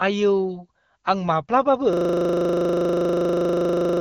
आइऔ! आं माब्लाबाबो नुफेराखै!